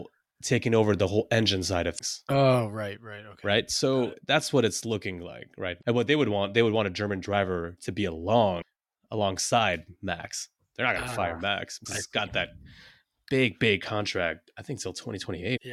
taking over the whole engine side of things. Oh, right, right, okay. Right? So that's what it's looking like right And what they would want, they would want a German driver to be along alongside Max. They're not going to uh, ah. fire Max. has got that big big contract. I think till 2028.